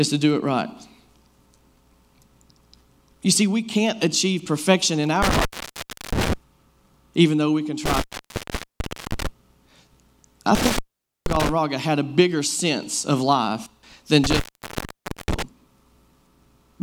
is to do it right. You see, we can't achieve perfection in our even though we can try I Galarraga had a bigger sense of life than